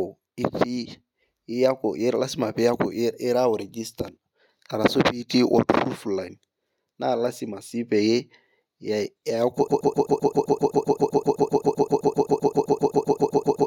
iyaku iraol registered arashu itii, naa lasima sii pee eeku